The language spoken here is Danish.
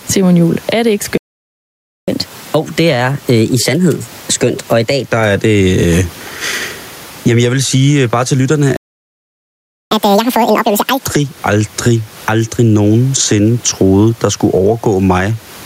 Simon Jul? Er det ikke skønt? Åh, oh, det er øh, i sandhed skønt, og i dag der er det... Øh, jamen jeg vil sige øh, bare til lytterne, at øh, jeg har fået en oplevelse, jeg aldrig, aldrig, aldrig nogensinde troede, der skulle overgå mig